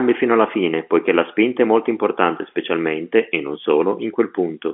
fino alla fine, poiché la spinta è molto importante specialmente (e non solo) in quel punto.